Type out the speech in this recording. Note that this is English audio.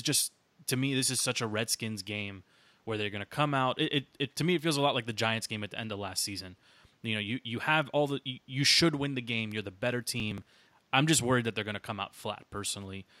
just to me, this is such a Redskins game where they're going to come out. It, it, it, to me it feels a lot like the Giants game at the end of last season. You know, you you have all the you, you should win the game. You're the better team. I'm just worried that they're going to come out flat personally.